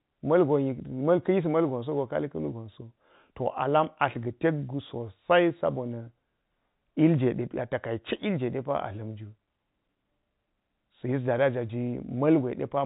ma̱lgon yik-ka̱ yis ma̱lgon so go kali ka̱ hi gon so to a lam atl ga̱ tetgu so sai, sabonna ilgwe ɗe a takaice ɗe ilgwe a dla̱m ju sa̱ yis dara ja ma̱ljwe de pa